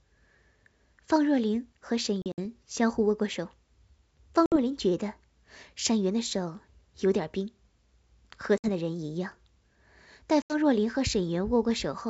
方若琳和沈源相互握过手，方若琳觉得沈源的手有点冰，和的人一样。待若琳和沈源握过手后，